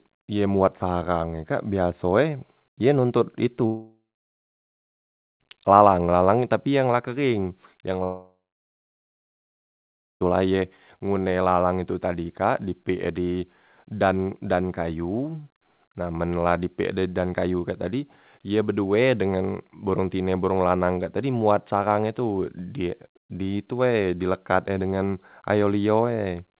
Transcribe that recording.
ye muat sarang e kak, ye biaso e ye nontot itu lalang, lalang tapi yang la kering yang la ye ngune lalang itu tadi kak di pik e di dan dan kayu, nah men la di pik e di dan kayu kak tadi, ye bedue dengen borong tine borong lanang kak tadi muat sarang e tu die di itu wae dilekatnye dengan ayo liyo wae